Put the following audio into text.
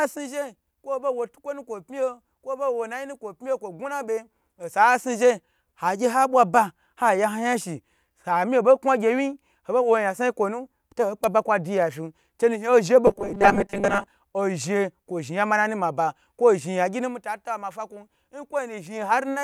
sni zhe kwo ho bo wo tukwona kwo pmyi ho ha gye ha bwa ba haya ho yan shi kahi ho bo kwa gewi ho bo wo ya sna yi kwo nu to ho kpe ba kwa di ya fin chena zji azhe bo kwo dama ntine ge na ozhe kwo zhni yan mamayi na maba kwo zhni yam gyi nu mi ta taba ma fa kwon nkwo nu ar na